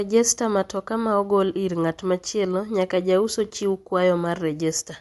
rejesta matoka ma ogol ir ng'at machielo nyaka jauso chiw kwayo mar rejesta